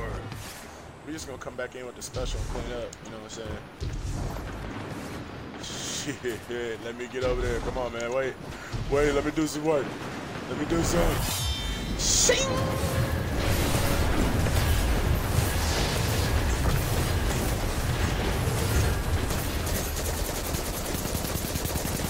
We're just gonna come back in with the special and clean up, you know what I'm saying? Shit, let me get over there. Come on, man, wait. Wait, let me do some work. Let me do some. Shing!